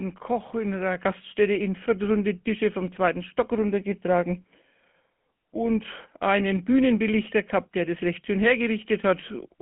Koch in einer Gaststätte in Viertelrunde Tische vom zweiten Stock runtergetragen und einen Bühnenbelichter gehabt, der das recht schön hergerichtet hat